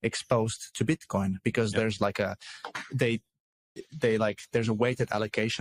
exposed to Bitcoin because there's like a, they, they like, there's a weighted allocation